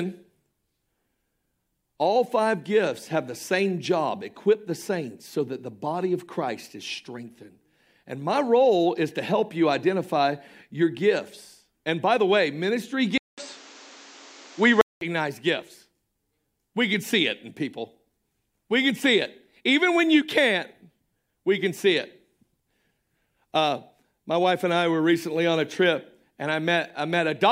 all five gifts have the same job equip the saints so that the body of Christ is strengthened. And my role is to help you identify your gifts. And by the way, ministry gifts, we recognize gifts. We can see it in people. We can see it. Even when you can't, we can see it. Uh, my wife and I were recently on a trip, and I met, I met a